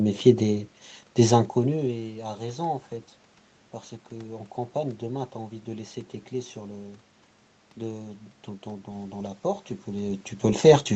méfier des, des inconnus et à raison, en fait. Parce que en campagne, demain, t'as envie de laisser tes clés sur le, de, dans, dans, dans- dans la porte, tu peux, les- tu peux le faire. Tu